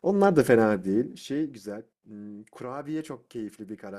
onlar da fena değil. Şey güzel. hmm, Kurabiye çok keyifli bir